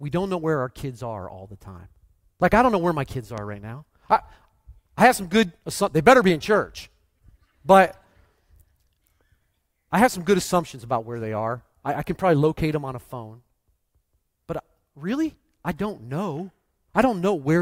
we don't know where our kids are all the time. Like, I don't know where my kids are right now. I, I have some good, they better be in church, but I have some good assumptions about where they are. I, I can probably locate them on a phone. But I, uh, really? I don't know. I don't know where